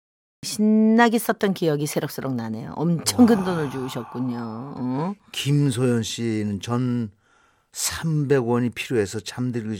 신나게 썼던 기억이 새록새록 나네요. 엄청 큰 돈을 주셨군요. 어? 김소연 씨는 전 300원이 필요해서 잠들기